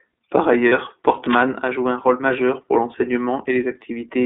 Par ailleurs, Portmann a joué un rôle majeur pour l’enseignement et les activités